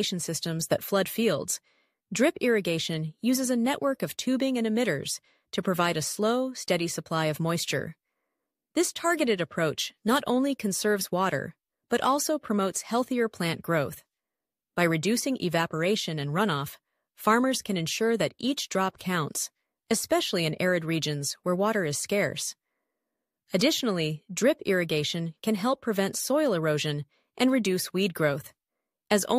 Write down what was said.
systems that flood fields, drip irrigation uses a network of tubing and emitters to provide a slow, steady supply of moisture. This targeted approach not only conserves water, but also promotes healthier plant growth. By reducing evaporation and runoff, farmers can ensure that each drop counts, especially in arid regions where water is scarce. Additionally, drip irrigation can help prevent soil erosion and reduce weed growth, as